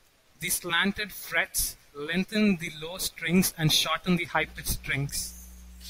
The slanted frets lengthen the low strings and shorten the high-pitched strings.